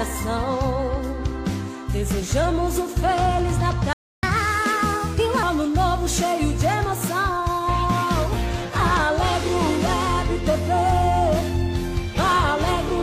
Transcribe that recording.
coração. Desejamos um feliz